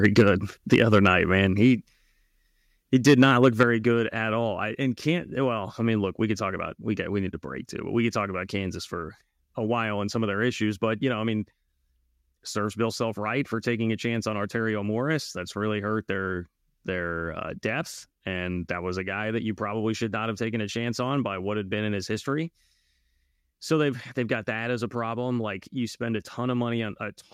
good the other night, man. He he did not look very good at all. I and can't well, I mean, look, we could talk about we got we need to break too, but we could talk about Kansas for a while and some of their issues. But you know, I mean, serves Bill Self right for taking a chance on Arterio Morris. That's really hurt their their uh, depth, and that was a guy that you probably should not have taken a chance on by what had been in his history. So they've they've got that as a problem. Like you spend a ton of money on a